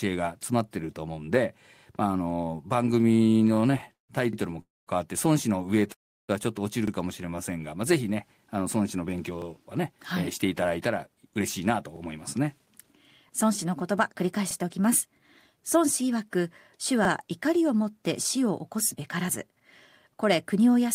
えが詰まってると思うんで、まあ、あの、番組のね、タイトルも変わって、孫子のウエイトはちょっと落ちるかもしれませんが、まあ、ぜひね、あの、孫子の勉強はね、はい、えー、していただいたら嬉しいなと思いますね。孫子の言葉、繰り返しておきます。孫子曰く、主は怒りをもって死を起こすべからず。これ、国を休